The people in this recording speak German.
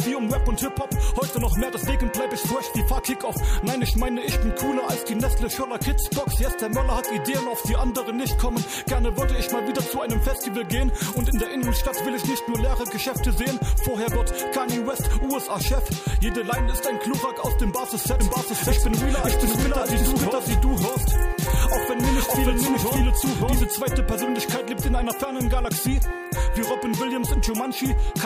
um Rap und Hip-Hop. Heute noch mehr, deswegen bleib ich fresh wie Fuck Kickoff. Nein, ich meine, ich bin cooler als die Nestle Schöller Kidsbox. Yes, der Möller hat Ideen, auf die andere nicht kommen. Gerne würde ich mal wieder zu einem Festival gehen. Und in der Innenstadt will ich nicht nur leere Geschäfte sehen. Vorher wird Kanye West USA-Chef. Jede Line ist ein Klurak aus dem Basisset. Ich bin realer als die Spitter, die du hörst wenn mir nicht viele zuhören. Diese zweite Persönlichkeit lebt in einer fernen Galaxie. Wie Robin Williams in Jumanji.